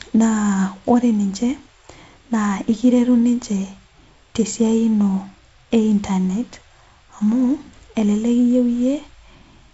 naa ore ninche naa ekiretu ninche tesiai ino eintanet. amu elelek iyieu iyieu